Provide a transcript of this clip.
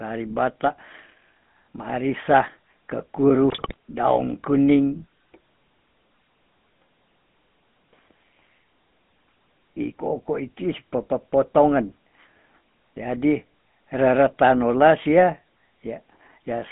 sarimbata, marisa, kekuru, daong kuning, ikoko itiih pe pe potongan jadi reretanola sia ya yasu